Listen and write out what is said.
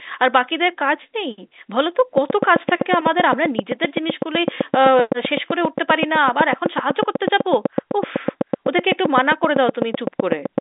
আর বাকিদের কাজ নেই বলো তো কত কাজ থাকে আমাদের আমরা নিজেদের জিনিসগুলোই আহ, শেষ করে উঠতে পারি না আবার এখন সাহায্য করতে যাবো উফ ওদেরকে একটু মানা করে দাও তুমি চুপ করে